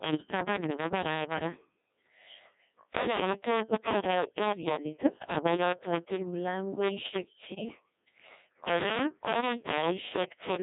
en tapan nepo barabara. Garit nito kotindoi aerialit ago yototin mulangoishekyik. koraa, komi taisiek che